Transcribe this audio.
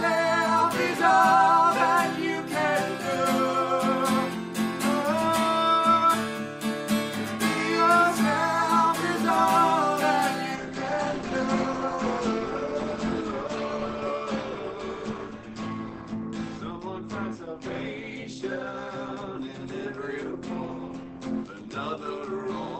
one finds salvation in every wrong. Another